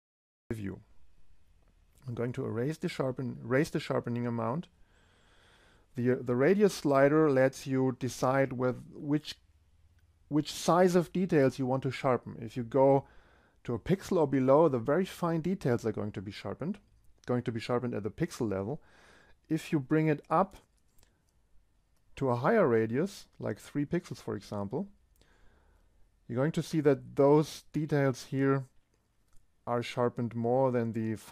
give you. I'm going to erase the sharpen, raise the sharpening amount the, the radius slider lets you decide with which, which size of details you want to sharpen. If you go to a pixel or below, the very fine details are going to be sharpened, going to be sharpened at the pixel level. If you bring it up to a higher radius, like 3 pixels for example, you're going to see that those details here are sharpened more than the